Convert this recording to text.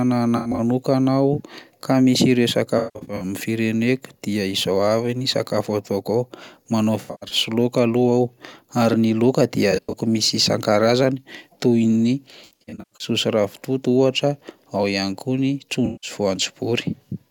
anahy manokana aho ka misy ireo sakafo avy amin'ny fireneko dia izao avy ny sakafo ataoko ao: manao vary sy laoka aloha aho, ary ny laoka dia ataoko misy isan-karazany toy ny henan-kisoa sy ravitoto ohatra, ao ihany koa ny trondro voanjobory.